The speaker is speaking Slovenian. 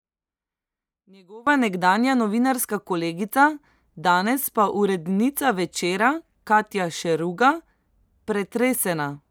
Njegova nekdanja novinarska kolegica, danes pa urednica Večera Katja Šeruga: "Pretresena.